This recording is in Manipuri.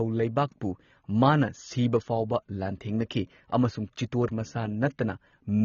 ꯂꯩꯕꯥꯛꯄꯨ ꯃꯥꯅ ꯁꯤꯕ ꯐꯥꯎꯕ ꯂꯥꯟꯊꯦꯡꯅꯈꯤ ꯑꯃꯁꯨꯡ ꯆꯤꯠꯇꯣꯔ ꯃꯁꯥ ꯅꯠꯇꯅ